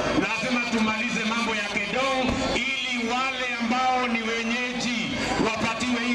lazima tumalize